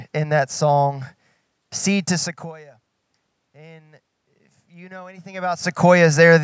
in that song, "Seed to Sequoia." And if you know anything about sequoias, they're